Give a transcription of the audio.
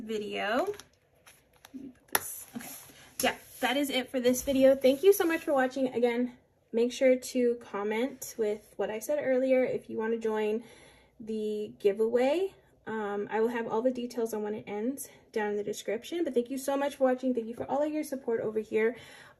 video that is it for this video. Thank you so much for watching. Again, make sure to comment with what I said earlier if you want to join the giveaway. Um, I will have all the details on when it ends down in the description. But thank you so much for watching. Thank you for all of your support over here